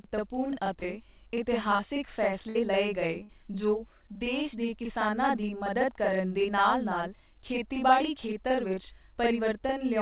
ਮਹੱਤਵਪੂਰਨ ਅਤੇ ਇਤਿਹਾਸਿਕ ਫ਼ੈਸਲੇ ਲਏ ਗਏ ਜੋ ਦੇਸ਼ ਦੇ ਕਿਸਾਨਾਂ ਦੀ ਮਦਦ ਕਰਨ ਦੇ ਨਾਲ ਨਾਲ ਖੇਤੀਬਾੜੀ ਖੇਤਰ ਵਿੱਚ ਪਰਿਵਰਤਨ